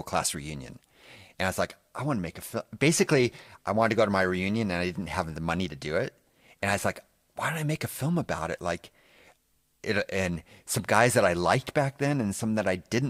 class reunion, and I was like, I want to make a film. Basically, I wanted to go to my reunion, and I didn't have the money to do it, and I was like, why don't I make a film about it? Like, it, and some guys that I liked back then and some that I didn't